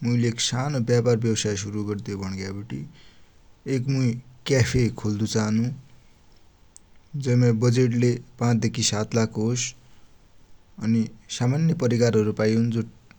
मुइ एक सानो व्यापार व्यवसाय सुरु गद्यौ भुणिग्यावटी एक मुई क्याफे खोल्लु चाहनु । जैमा बजेटलै पाचँ देखि सात लाख होस् । अनि सामान्य परिकारहरु पाइउन्,